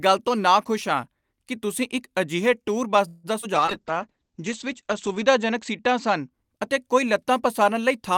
ਗੱਲ ਤੋਂ ਨਾਖੁਸ਼ ਹਾਂ ਕਿ ਤੁਸੀਂ ਇੱਕ ਅਜਿਹੇ ਟੂਰ ਬੱਸ ਦਾ ਸੁਝਾਅ ਦਿੱਤਾ ਜਿਸ ਵਿੱਚ ਅਸੁਵਿਧਾਜਨਕ ਸੀਟਾਂ ਸਨ ਅਤੇ ਕੋਈ ਲੱਤਾਂ ਪਸਾਰਨ ਲਈ ਥਾਂ